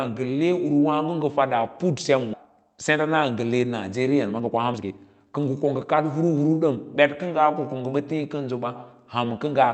ngan le ur maaga nga faada ut ko send ana nigeria nga koshmase ka ga ko nga kads hurhur dem bet ka ngaa ko koba thee kans koa